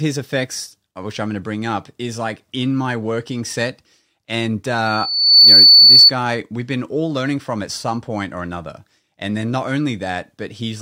his effects, uh, which I'm going to bring up, is like in my working set, and uh, you know, this guy, we've been all learning from at some point or another. And then not only that, but he's